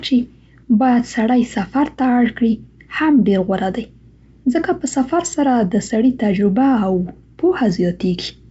چې باید سړی سفر ته اړ کړي هم ډېره غوره دی؛ ځکه په سفر سره د سړي تجربه او پوهه زیاتېږي.